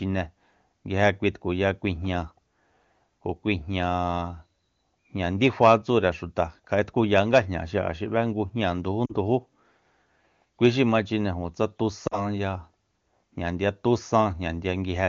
chine nguieje kui tkuya kui jña kju kui jña ñja ndifa tsure xuta kjaꞌi tkuya nga jña xiꞌa xiꞌbe ngu jña nduju nduju kui xi ma chinejun tsa tusanya jña ndia tusan jña ndia nguieje